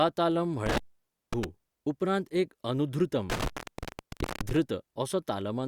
तालम म्हळ्यार उपरांत एक अनुधृतम, धृत असो तालमांचो